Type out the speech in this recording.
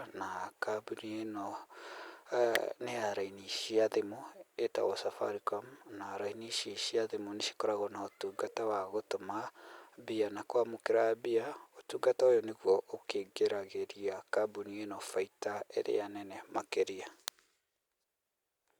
na kambuni ĩno nĩ ya laini cia thimũ ĩtagwo Safaricom na raini ici cia thimũ nĩ cikoragwo na ũtungata wa gũtũma mbia na kwamũkĩra mbia, ũtungata ũyũ nĩguo ũkĩingĩragĩria kambuni ĩno baita ĩrĩa nene makĩria.